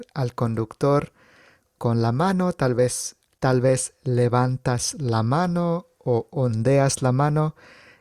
al conductor, con la mano, tal vez, tal vez levantas la mano o ondeas la mano